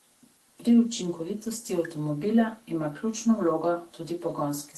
Pri učinkovitosti avtomobila ima ključno vlogo tudi pogonski